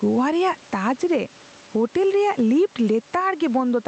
ᱜᱳᱣᱟ ᱨᱮᱭᱟᱜ ᱛᱟᱡᱽ ᱨᱮ ᱦᱳᱴᱮᱞ ᱨᱮᱭᱟᱜ ᱞᱤᱯᱷᱴ ᱞᱮᱛᱟᱲ ᱜᱮ ᱵᱚᱱᱫᱚ